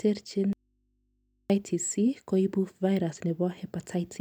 cheterchin, hepatitis C,koibu virus nebo hepatitis